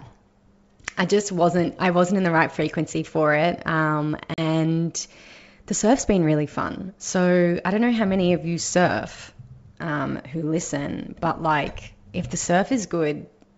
I just wasn't I wasn't in the right frequency for it. Um, and the surf's been really fun. So I don't know how many of you surf um, who listen, but like if the surf is good,